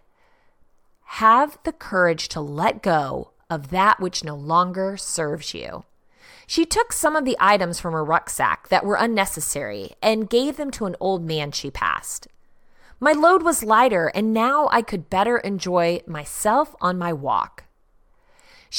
Have the courage to let go of that which no longer serves you. She took some of the items from her rucksack that were unnecessary and gave them to an old man she passed. My load was lighter, and now I could better enjoy myself on my walk.